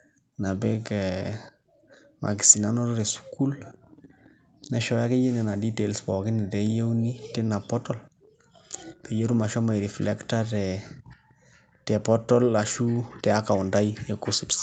napik ee marks nanoto tesukuul naishooyo akeyie nena details pookin naayieuni tina portal peyie etumoki ashomo aireflecta ashu e account ai e KUCCP.